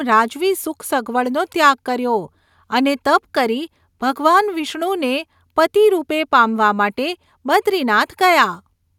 રાજવી સુખસગવડનો ત્યાગ કર્યો અને તપ કરી ભગવાન વિષ્ણુને પતિ રૂપે પામવા માટે બદ્રીનાથ ગયા.